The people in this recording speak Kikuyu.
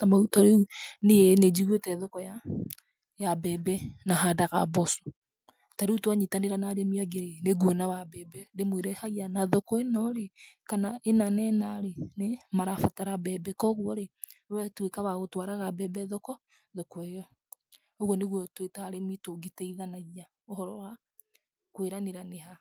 ta Mau. Ta rĩu niĩ nĩnjiguĩte thoko ya mbembe, na handaga mboco, tarĩu twanyitanĩra na arĩmi angĩ nĩnguona wa mbembe. Ndĩmwĩre harĩ na thoko ĩno rĩu, kana ĩna na ĩna rĩu ,nĩmarabatara mbembe , koguo rĩ wee tuĩka wa gũtwaraga mbembe thoko ĩyo. Ũguo nĩguo twĩ ta arĩmi ,tũngĩteithanagia ũhoro wa kwĩranĩra nĩ ha,